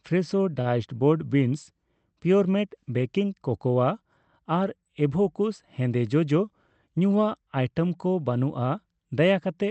ᱯᱷᱨᱮᱥᱷᱳ ᱰᱟᱭᱤᱥᱰ ᱵᱳᱨᱰ ᱵᱤᱱᱥ, ᱯᱩᱨᱟᱢᱮᱴ ᱵᱮᱠᱤᱝ ᱠᱳᱠᱳᱣᱟ ᱟᱨ ᱤᱵᱷᱳᱠᱩᱥ ᱦᱮᱸᱫᱮ ᱡᱚᱡᱚ ᱧᱩᱭᱟᱜ ᱟᱭᱴᱮᱢ ᱠᱚ ᱵᱟᱹᱱᱩᱜᱼᱟ, ᱫᱟᱭᱟ ᱠᱟᱛᱮ